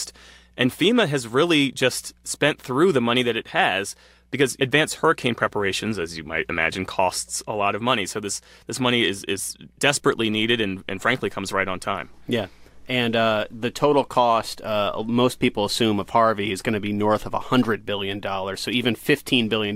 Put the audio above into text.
and FEMA has really just spent through the money that it has because advanced hurricane preparations, as you might imagine, costs a lot of money. So this this money is is desperately needed and, and frankly comes right on time. Yeah. And uh, the total cost, uh, most people assume, of Harvey is going to be north of $100 billion. So even $15 billion,